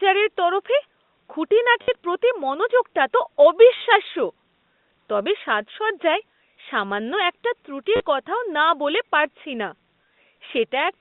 ম্যানেজারের তরফে খুঁটিনাটির প্রতি মনোযোগটা তো অবিশ্বাস্য, তবে সাজসজ্জায় সামান্য একটা ত্রুটির কথাও না বলে পারছি না। সেটা একটা